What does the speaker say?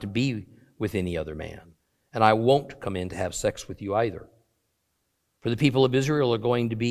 to be with any other man and I won't come in to have sex with you either. For the people of Israel are going to be